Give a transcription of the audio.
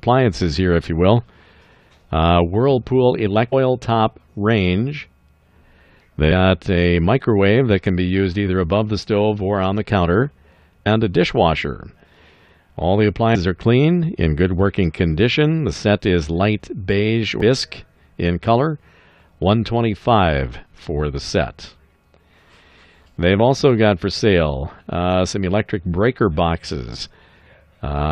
appliances here, if you will. Uh, Whirlpool electric coil top range. They've got a microwave that can be used either above the stove or on the counter, and a dishwasher. All the appliances are clean, in good working condition. The set is light beige or bisque in color. 125 for the set. They've also got for sale uh, some electric breaker boxes. Uh,